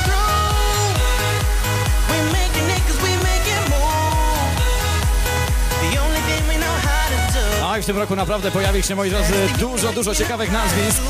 w tym roku naprawdę pojawi się, moi drodzy, dużo, dużo ciekawych nazwisk.